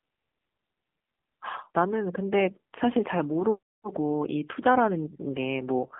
나는 근데 사실 잘 모르고 이 투자라는 게 뭐,